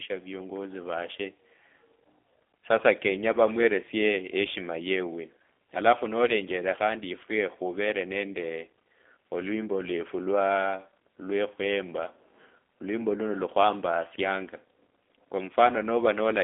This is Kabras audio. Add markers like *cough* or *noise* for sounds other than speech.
viongozi vashe. sasa kenye vamwelesie heshima yewuwe. Alafu nolenjele khandi efwe khurele nende *hesitation* olwimbo lwefu lwaa. lwe khwemba olwimbo luno lukhwa amabasianga. Kwa mfano nova